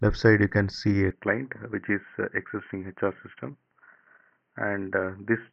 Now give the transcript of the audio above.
left side you can see a client which is uh, existing HR system and uh, these